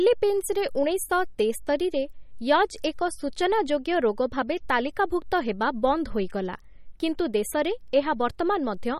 ଫିଲିପିନ୍ସରେ ଉଣେଇଶଶହ ତେସ୍ତରିରେ 'ୟଜ୍' ଏକ ସୂଚନାଯୋଗ୍ୟ ରୋଗ ଭାବେ ତାଲିକାଭୁକ୍ତ ହେବା ବନ୍ଦ ହୋଇଗଲା କିନ୍ତୁ ଦେଶରେ ଏହା ବର୍ତ୍ତମାନ ମଧ୍ୟ